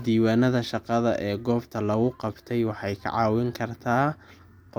diiwaannada shaqada ee goobta lagu qabtay waxay kaa caawin kartaa